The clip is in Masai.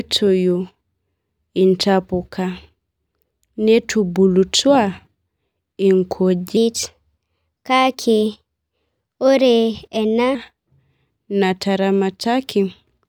Petoyio intapuka. Netubulutua inkujit. Kaka, ore ena nataramataki,